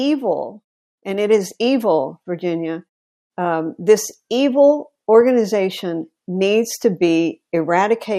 evil, and it is evil, Virginia, um, this evil organization needs to be eradicated